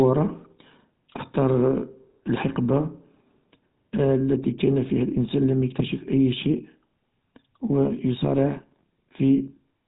للوراء أختار الحقبة التي كان فيها الانسان لم يكتشف أي شيء و يصارع في